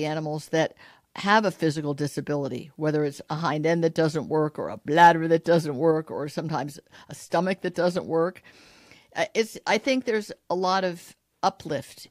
animals that have a physical disability, whether it's a hind end that doesn't work or a bladder that doesn't work or sometimes a stomach that doesn't work. Uh, it's, I think there's a lot of uplift